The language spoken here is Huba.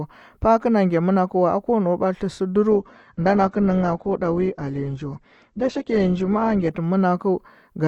wa paakɚ na ngya mɚnakɚ wa ako nau batlɚtɚsɚ duru nda nakɚnɚngha koɗa wi alanya nji wa da shike nji moa ngyatɚ mɚnakɚu ga